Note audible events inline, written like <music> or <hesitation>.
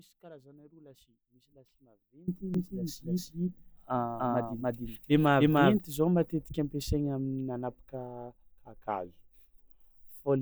misy maventy, misy lasia <hesitation> madiniky; le maventy zao matetiky ampiasaigna amin- anapaka kakazo fao